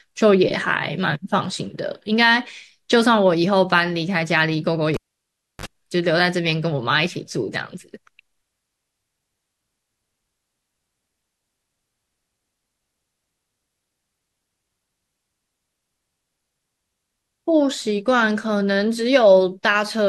就也还蛮放心的。应该就算我以后搬离开家里，狗狗也就留在这边跟我妈一起住这样子。不习惯，可能只有搭车